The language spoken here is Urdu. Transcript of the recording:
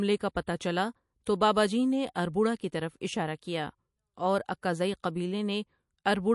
حملے کا پتہ چلا تو باباجی نے اربوڑہ کی طرف اشارہ کیا اور اکاذی قبیلے نے اربوڑہ